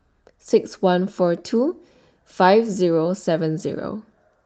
six one four two five Zero seven Zero